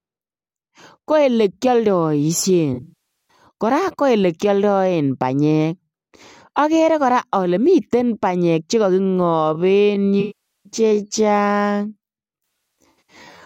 ko elekioldoishen kora ko elekioldoen banyek, okere kora olee miten banyek chekoki ng'ob en chechang,